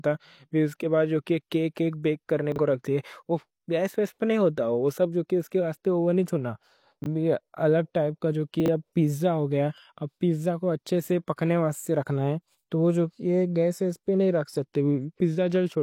کیک بیک کرنے کو رکھتے، وہ گیس پہ نہیں ہوتا، تو اس واسطے اوون ہی چنا، پیزا بھی۔ اب پیزا کوں اچھے سے پکنے واسطے رکھنا ہے تو جو گیس پہ نہیں رکھ سکتے،